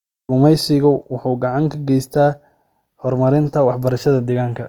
Kalluumaysigu waxa uu gacan ka geystaa horumarinta waxbarashada deegaanka.